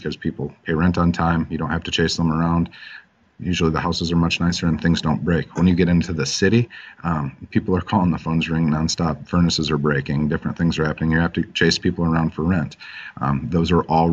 because people pay rent on time. You don't have to chase them around usually the houses are much nicer and things don't break. When you get into the city, um, people are calling, the phones ring nonstop, furnaces are breaking, different things are happening. You have to chase people around for rent. Um, those are all